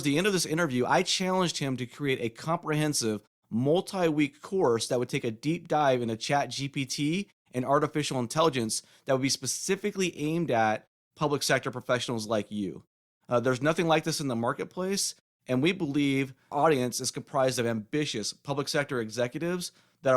the end of this interview, I challenged him to create a comprehensive multi-week course that would take a deep dive into chat gpt and artificial intelligence that would be specifically aimed at public sector professionals like you uh, there's nothing like this in the marketplace and we believe audience is comprised of ambitious public sector executives that